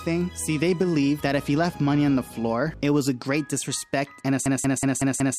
thing. See, they believe that if you left money on the floor, it was a great disrespect and a sign